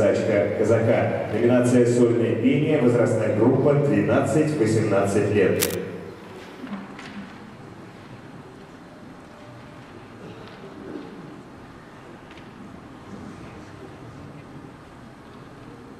казачка казака. Номинация «Сольное пение», возрастная группа 12-18 лет.